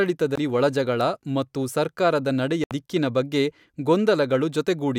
ಆಡಳಿತದಲ್ಲಿ ಒಳಜಗಳ ಮತ್ತು ಸರ್ಕಾರದ ನಡೆಯ ದಿಕ್ಕಿನ ಬಗ್ಗೆ ಗೊಂದಲಗಳು ಜೊತೆಗೂಡಿದವು.